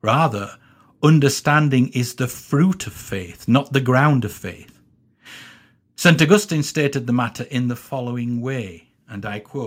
Rather, understanding is the fruit of faith, not the ground of faith. St. Augustine stated the matter in the following way, and I quote